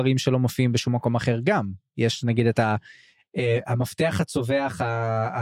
דברים שלא מופיעים בשום מקום אחר גם. יש נגיד את ה, אה, המפתח הצווח